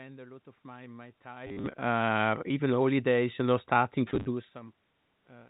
spend a lot of my my time, uh, even holidays, you know, starting to do some uh,